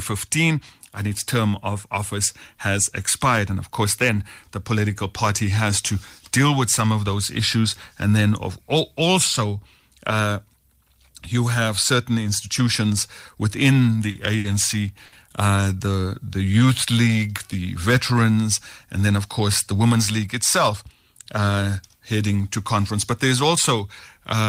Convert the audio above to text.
2015 and its term of office has expired. And of course, then the political party has to deal with some of those issues. And then of, also, uh, you have certain institutions within the ANC, uh, the the Youth League, the Veterans, and then of course the Women's League itself, uh, heading to conference. But there's also uh,